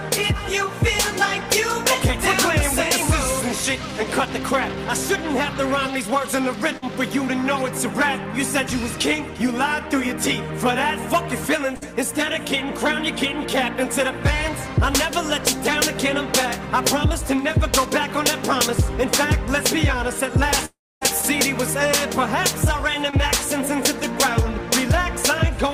the crap. I shouldn't have to rhyme these words in the rhythm for you to know it's a rap. You said you was king, you lied through your teeth. For that, fuck your feelings. Instead of getting crowned, you're getting capped. to the fans. I never let you down again, I'm back. I promise to never go back on that promise. In fact, let's be honest, at last CD was aired. Perhaps I ran them accents into the